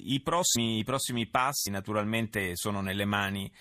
i, prossimi, i, prossimi, passi naturalmente sono nelle mani